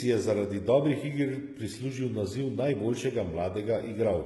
si je zaradi dobrih iger prislužil naziv najboljšega mladega igralca.